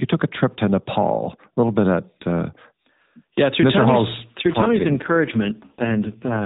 you took a trip to Nepal, a little bit at uh, yeah, through Mr. Tony's Hall's through prompting. Tony's encouragement and um,